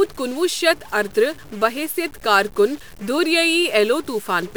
کُنوُہ شیتھ ارترہ بہَ حیثیت کارکُن دوریای ایلو توفان